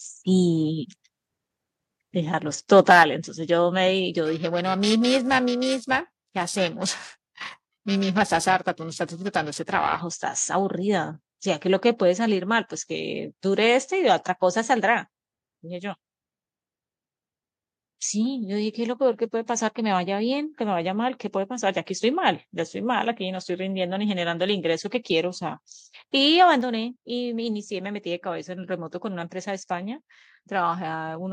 sí, dejarlos total. Entonces yo me, yo dije, bueno, a mí misma, a mí misma, ¿qué hacemos? Mi hija, estás harta, tú no estás disfrutando este trabajo, estás aburrida. Ya que lo que puede salir mal, pues que dure este y otra cosa saldrá. Dije yo, sí, yo dije, ¿qué es lo peor que puede pasar? Que me vaya bien, que me vaya mal, ¿qué puede pasar? Ya aquí estoy mal, ya estoy mal, aquí no estoy rindiendo ni generando el ingreso que quiero, o sea. Y abandoné y me inicié, me metí de cabeza en el remoto con una empresa de España. Trabajé unos